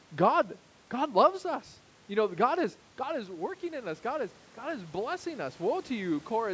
God, God loves us. You know, God is God is working in us. God is God is blessing us. Woe to you, Chorazin!